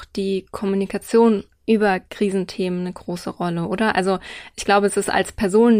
die Kommunikation über Krisenthemen eine große Rolle, oder? Also ich glaube, es ist als Person,